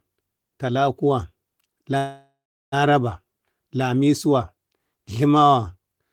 talaguwa. laraba. lamisuwa.